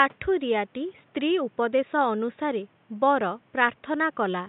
କାଠୁରିଆଟି ସ୍ତ୍ରୀ ଉପଦେଶ ଅନୁସାରେ, ‘ବର’ ପ୍ରାର୍ଥନା କଲା ।